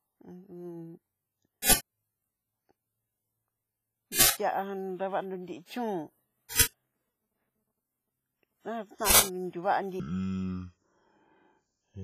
un nruteá anrava nrí chón, natan nri tiuvaá nrií hó